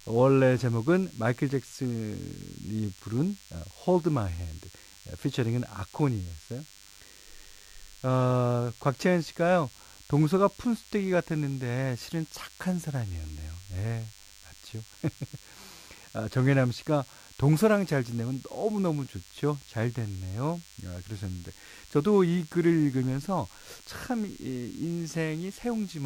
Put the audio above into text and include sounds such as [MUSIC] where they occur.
원래 제목은 마이클 잭슨이 부른 어, Hold My Hand 피처링은 예, 아코니였어요 어, 곽채연 씨가요 동서가 푼수대기 같았는데 실은 착한 사람이었네요 예, 맞죠 [LAUGHS] 아, 정혜남 씨가 동서랑 잘 지내면 너무너무 좋죠. 잘 됐네요. 아, 그러셨는데. 저도 이 글을 읽으면서 참 인생이